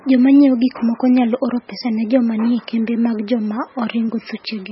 Joma ng'iewo gik moko nyalo oro pesa ne joma nie kembe mag joma oringo thuchegi.